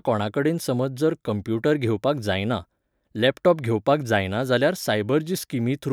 कोणा कडेन समज जर कंम्प्युटर घेवपाक जायना, लॅपटॉप घेवपाक जायना जाल्यार सायबर्ज स्किमी थ्रू